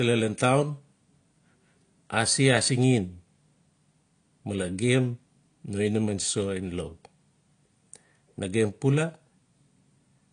ian town ase asingen male gem no inaman so ngeniau. Nagem pula.